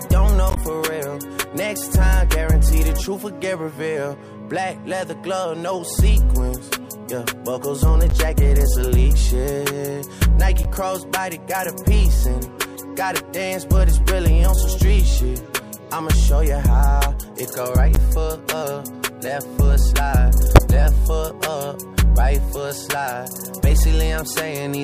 don't know for real. Next time, mind, guarantee the truth will get revealed. Black leather glove, no sequins. Yeah, buckles on the jacket, it's Alyx shit. Nike crossbody got a piece in Gotta dance, but it's really on some street shit. I'ma show you how. It go right foot up, left foot slide, left foot up, right foot slide. Basically, I'm saying